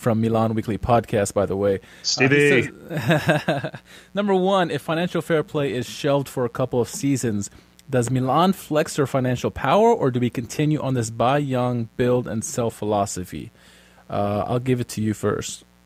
from Milan Weekly Podcast, by the way. Uh, Stevie. Uh, says, Number one, if financial fair play is shelved for a couple of seasons, does Milan flex their financial power, or do we continue on this buy young, build and sell philosophy? Uh, I'll give it to you first.